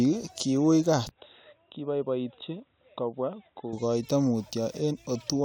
kiuui kat, kibaibaitchi': kobwaa kogoito mutyo eng' Othuol